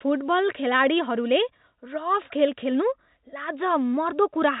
football खेलाडीहरूले rough खेल खेल्नु लाजमर्दो कुरा